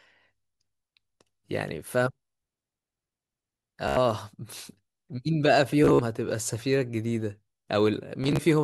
يعني فاهم اه مين بقى فيهم هتبقى السفينة الجديدة او ال... مين فيهم